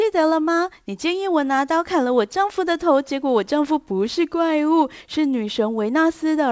得了吗？你建议我拿刀砍了我丈夫的头，结果我丈夫不是怪物，是女神维纳斯的